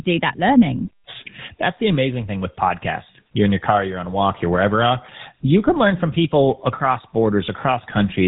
do that learning that's the amazing thing with podcast. You're in your car, you're on a walk, you're wherever you are. You can learn from people across borders, across countries,